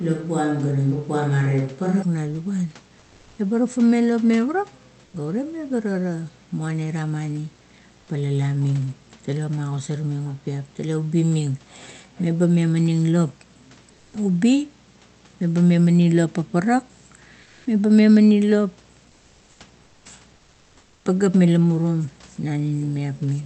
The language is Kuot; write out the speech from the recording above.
lop ga nagap, are paparak na luvan, eba tafameng lop me parak, ure nevarara, muana ira mani, palala ming it. Tale magosar ming ubiap, tale ubi ming, meba memaning lop ubi, ba memaning lop paparak, eba memaning lop, pageap mila murum na ninimiap ming.